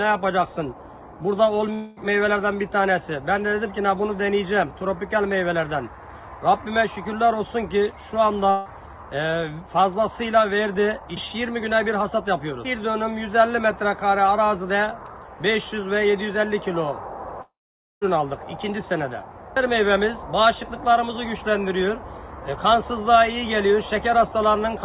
ne yapacaksın? Burada olmayacak meyvelerden bir tanesi. Ben de dedim ki ne bunu deneyeceğim. Tropikal meyvelerden. Rabbime şükürler olsun ki şu anda e, fazlasıyla verdi. İş 20 güne bir hasat yapıyoruz. Bir dönüm 150 metrekare arazide 500 ve 750 kilo ürün aldık ikinci senede. Meyvemiz bağışıklıklarımızı güçlendiriyor. E, kansızlığa iyi geliyor. Şeker hastalarının